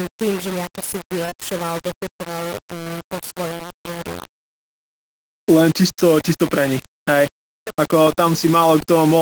tým, že nejako si vylepšoval, dochucoval um, po svojom tie jedlá len čisto, čisto pre nich. Hej. Čisto pre Ako tam si málo kto